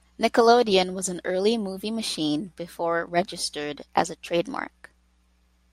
"Nickelodeon" was an early movie machine before registered as a trademark.